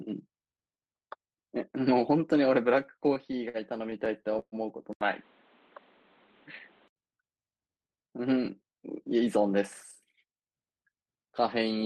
うん。え、もう本当に俺ブラックコーヒー以外頼みたいって思うことない。うん。いや依存です。カフェイン